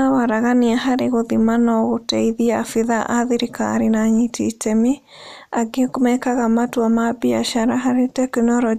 waragania harĩ gũthima nogũteithie abithaa a thirikari na anyiti iteme angĩ mekaga matua ma biacara harĩ Tekinoronjĩ